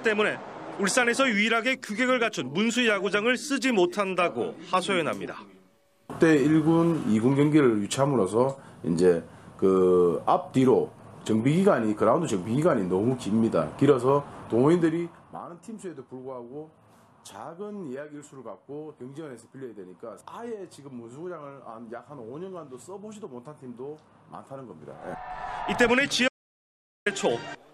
때문에 울산에서 유일하게 규격을 갖춘 문수 야구장을 쓰지 못한다고 하소연합니다. 때 1군, 2군 경기를 유치함으로써 이제 그 앞뒤로 정비 기간이 그라운드 정비 기간이 너무 깁니다. 길어서 동호인들이 많은 팀 수에도 불구하고 작은 예약 일수를 갖고 경제원에서 빌려야 되니까 아예 지금 문수구장을 약 한 5년간도 써보지도 못한 팀도 많다는 겁니다. 예. 이 때문에 지역 올해 초